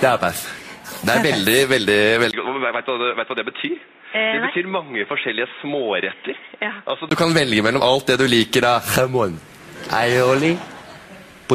Tapas. Det er veldig, veldig, veldig godt. Vet du, vet du hva det betyr? det betyr mange forskjellige småretter. Altså, du kan velge mellom alt det du liker av jamón, aioli,